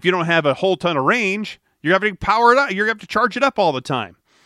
you don't have a whole ton of range, you're having to power it up. You're going to have to charge it up all the time.